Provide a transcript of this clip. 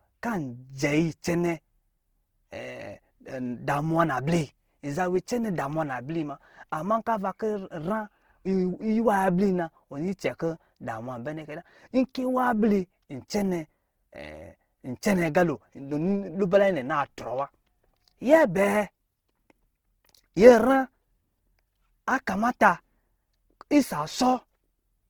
kanjɛ yi cɛnɛ damuwa nabliyi yi za wi cɛnɛ domowa nabli yi. ma nkɔ yi wai abli na icɛ nkɔ damuwa anbɛ nɛ kɛ na ama anbɛ nɛ kɛ na ama nkɔ yi wa abliyi luba layi nɛ naa trɔ wa nyɛ bɛɛ nyɛra akamata isa sɔ